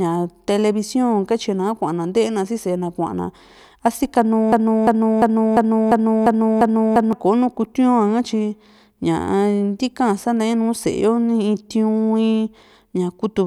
ñá televisión katyina´a kuana ntee na si sée na kuana sikanu ko nu kutiu ña´ka tyi ñaa ntika´n sanae nu sée yo in tìu´n ña kutuva